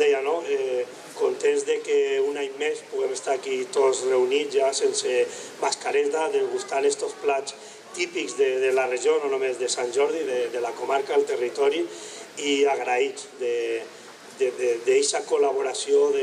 deia, no? eh, contents de que un any més puguem estar aquí tots reunits ja sense mascareta, degustant aquests plats típics de, de la regió, no només de Sant Jordi, de, de la comarca, el territori, i agraïts de, d'aquesta col·laboració de,